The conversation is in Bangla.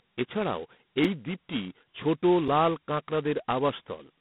এছাড়াও, এই দ্বীপটি ছোট লাল কাঁকড়াদের আবাসস্থল।